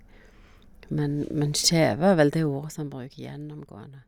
men Men skeva er vel det ordet som han bruker gjennomgående.